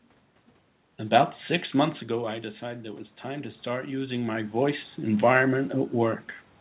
About six months ago, I decided it was time to start using my voice environment at work.